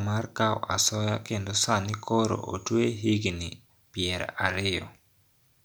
mar kawo asoya kendo sani koro otweye higni pier ariyo